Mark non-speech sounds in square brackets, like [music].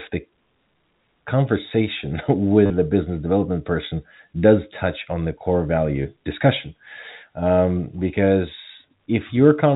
the conversation [laughs] with the business development person does touch on the core value discussion, um, because if your